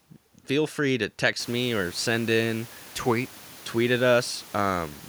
feel free to text me or send in tweet tweet at us um